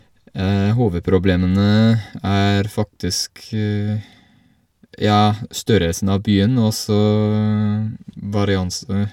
Hovedproblemene er faktisk, ja, størrelsen av byen, og så, varianse